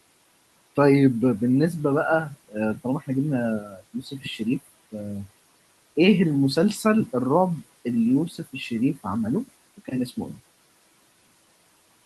طيب بالنسبة بقى آه، طالما احنا جبنا يوسف الشريف آه، ايه المسلسل الرعب اللي يوسف الشريف عمله وكان اسمه ايه